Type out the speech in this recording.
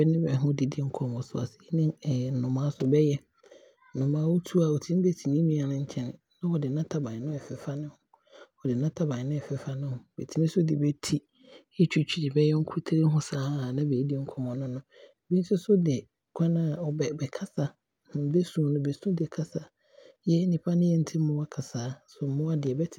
bɛne bɛho didi nkɔmmɔ nso a sei nso ne nnomaa bɛyɛ, anomaa otu a, ɔtumi bɛsi ne nua no nkyɛne na ɔde n'aataban no ɛɛfefa ne ho, ɔde n'aataban no ɛɛfefa ne ho. Bɛtumi nso de bɛti ɛtwitwi bɛyɔnko tiri ho saa na ɛbɛdi nkɔmmmɔ ne no. Bi nsoso de, kwane a bɛkasa bɛsuu no bɛsu de kasa Yɛn nnipa ne yɛnte mmoaa kasaa, nso mmoa deɛ bɛte